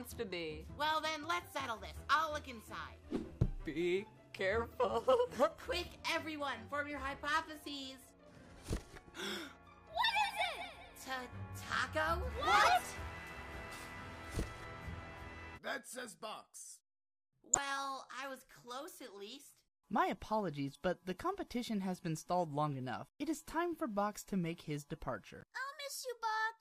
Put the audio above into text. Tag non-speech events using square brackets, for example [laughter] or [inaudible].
to be. Well then, let's settle this. I'll look inside. Be careful. [laughs] Quick, everyone, form your hypotheses. what is it? T taco? What? what? That says box. Well, I was close at least. My apologies, but the competition has been stalled long enough. It is time for Box to make his departure. I'll miss you, Box.